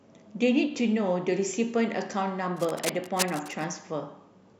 the need to know the recipient account number at the point of transfer